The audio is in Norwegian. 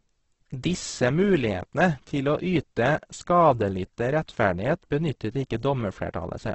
Disse mulighetene til å yte skadelidte rettferdighet, benyttet ikke dommerflertallet seg